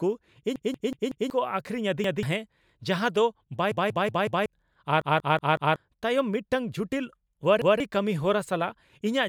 ᱤᱧ ᱢᱤᱫᱴᱟᱝ ᱴᱤᱵᱷᱤ ᱠᱚ ᱟᱹᱠᱷᱨᱤᱧ ᱟᱹᱫᱤᱧ ᱛᱟᱦᱮ ᱡᱟᱦᱟᱸ ᱫᱚ ᱵᱟᱭ ᱠᱟᱹᱢᱤᱭᱮᱫ ᱛᱟᱦᱮᱫ ᱟᱨ ᱚᱱᱟ ᱛᱟᱭᱚᱢ ᱢᱤᱫᱴᱟᱝ ᱡᱩᱴᱤᱞ ᱳᱣᱟᱨᱮᱱᱴᱤ ᱠᱟᱹᱢᱤ ᱦᱚᱨᱟ ᱥᱟᱞᱟᱜ ᱤᱧᱟᱹᱜ